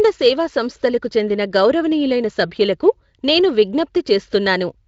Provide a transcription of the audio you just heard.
సేవా సంస్థలకు చెందిన గౌరవనీయులైన సభ్యులకు నేను విజ్ఙప్తి చేస్తున్నాను.